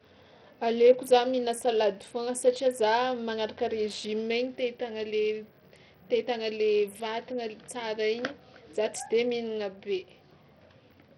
Aleoko za mihina salady foagna satria za magnaraka régime igny te hitagna le te hitagna le vatagna tsara igny, za tsy de mhinagna be.